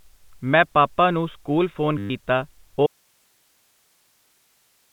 ਮੈਂ ਪਾਪਾ ਨੂੰ ਸਕੂਲ ਫੋਨ ਕੀਤਾ, ਉਹ